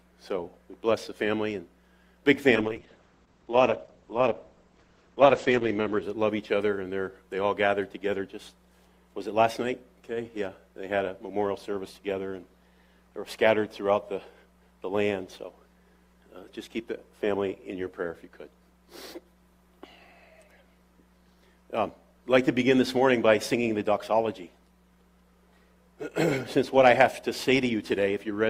so we bless the family and big family, a lot of a lot of a lot of family members that love each other, and they're they all gathered together. Just was it last night? Okay, yeah, they had a memorial service together, and they were scattered throughout the the land. So uh, just keep the family in your prayer if you could. Um, I'd like to begin this morning by singing the doxology. since what I have to say to you today, if you read